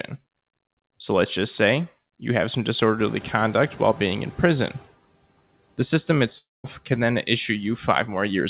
So let's just say you have some disorderly conduct while being in prison. The system itself can then issue you five more years